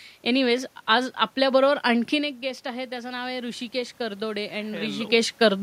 anyways आज आपल्याबरोबर आणखीन एक गेस्ट आहे त्याचं नाव आहे ऋषिकेश करदोडे अँड ऋषिकेश